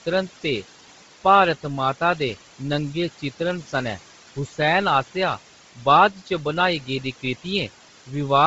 चित्रण ते भारत माता दे नंगे चित्रण सनै हुसैन आसेआ बाद इच बनाई गेदी कृतियें विवाद